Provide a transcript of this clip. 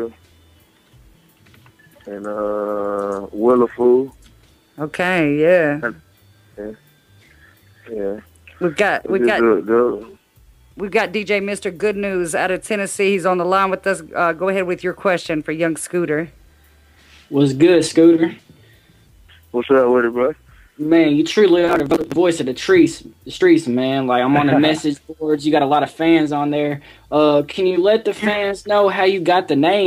and uh, of Fool. Okay, yeah. yeah. Yeah. We've got, we've got. We've got DJ Mr. Good News out of Tennessee. He's on the line with us. Uh, go ahead with your question for young Scooter. What's good, Scooter? What's up with it, bro? Man, you truly are the, vo- the voice of the trees, the streets, man. Like I'm on the message boards. You got a lot of fans on there. Uh, can you let the fans know how you got the name